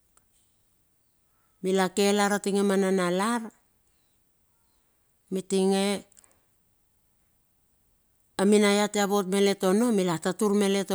mila ke lar a tinge ma nanalar. Mitinge a minaiat ia vot malet ono mila tatur malet